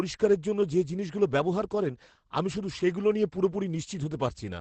পরিষ্কারের জন্য যে জিনিসগুলো ব্যবহার করেন আমি শুধু সেগুলো নিয়ে পুরোপুরি নিশ্চিত হতে পারছি না।